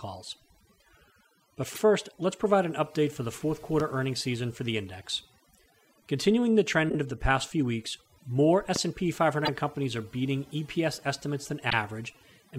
calls. But first, let's provide an update for the fourth quarter earnings season for the index. Continuing the trend of the past few weeks, more S&P 500 companies are beating EPS estimates than average and